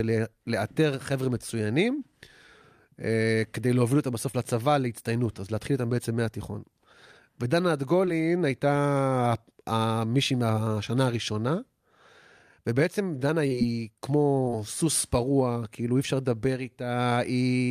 ולאתר חבר'ה מצוינים, אה, כדי להוביל אותם בסוף לצבא, להצטיינות, אז להתחיל איתם בעצם מהתיכון. ודנה אדגולין הייתה מישהי מהשנה הראשונה, ובעצם דנה היא כמו סוס פרוע, כאילו אי אפשר לדבר איתה, היא,